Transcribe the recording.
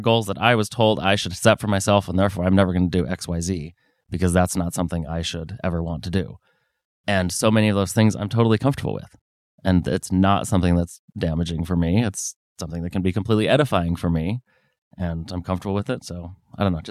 goals that I was told I should set for myself, and therefore I'm never going to do XYZ because that's not something I should ever want to do. And so many of those things I'm totally comfortable with. And it's not something that's damaging for me. It's something that can be completely edifying for me. And I'm comfortable with it. So I don't know.